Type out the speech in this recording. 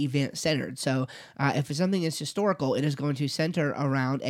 event centered. So uh, if something is historical, it is going to center around